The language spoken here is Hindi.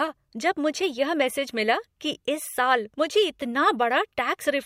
जब मुझे यह मैसेज मिला कि इस साल मुझे इतना बड़ा टैक्स